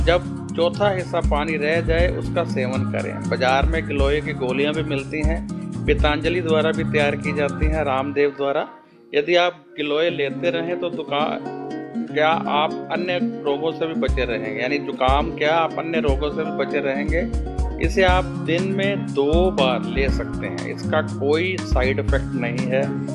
जब चौथा हिस्सा पानी रह जाए उसका सेवन करें बाजार में गिलोय की गोलियां भी मिलती हैं पतंजलि द्वारा भी तैयार की जाती हैं रामदेव द्वारा यदि आप गिलोय लेते रहें तो दुकान क्या आप अन्य रोगों से भी बचे रहेंगे यानी जुकाम क्या आप अन्य रोगों से भी बचे रहेंगे इसे आप दिन में दो बार ले सकते हैं इसका कोई साइड इफेक्ट नहीं है